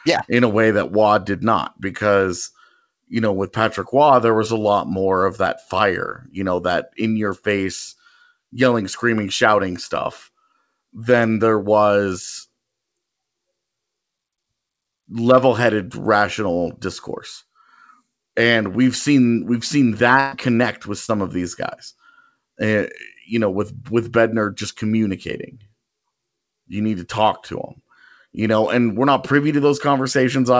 Yeah. In a way that Roy did not, because, you know, with Patrick Roy, there was a lot more of that fire, you know, that in your face, yelling, screaming, shouting stuff than there was level headed, rational discourse. And we've seen we've seen that connect with some of these guys, uh, you know, with with Bednar just communicating. You need to talk to him you know, and we're not privy to those conversations,